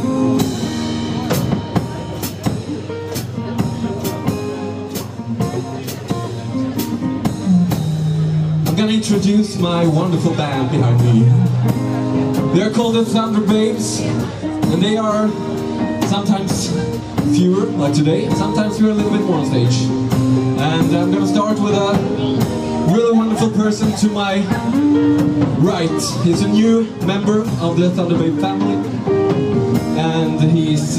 introduce my wonderful band behind me. They are called the Thunder Babes, and they are sometimes fewer, like today, sometimes we're a little bit more on stage. And I'm gonna start with a really wonderful person to my right. He's a new member of the Thunder Babe family, and he's